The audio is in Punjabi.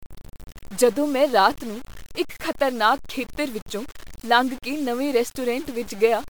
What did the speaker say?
ਜਦੋਂ ਮੈਂ ਰਾਤ ਨੂੰ ਇੱਕ ਖ਼ਤਰਨਾਕ ਖੇਤਰ ਵਿੱਚੋਂ ਲੰਘ ਕੇ ਨਵੇਂ ਰੈਸਟੋਰੈਂਟ ਵਿੱਚ ਗਿਆ